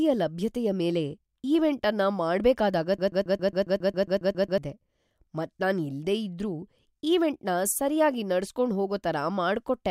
ಲಭ್ಯತೆಯ ಮೇಲೆ ಈವೆಂಟ್ ಅನ್ನ ಮಾಡ್ಬೇಕಾದ ಅಗತ್ಯ ಹೆದ್ರಿದೆ ಮತ್ ನಾನ್ ಇಲ್ದೆ ಇದ್ರೂ ಈವೆಂಟ್ನ ಸರ್ಯಾಗಿ ನಡ್ಸ್ಕೊಂಡ್ ಹೋಗೋ ತರ ಮಾಡ್ಕೊಟ್ಟೆ.